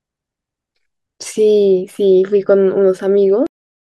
Sí, sí, fui con unos amigos